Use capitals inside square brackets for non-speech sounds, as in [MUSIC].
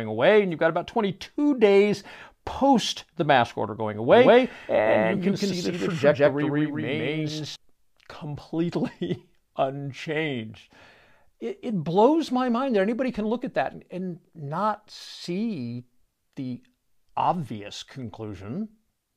away, and you've got about 22 days post the mask order going away. And you can see the trajectory remains completely [LAUGHS] unchanged it, it blows my mind that anybody can look at that and, and not see the obvious conclusion.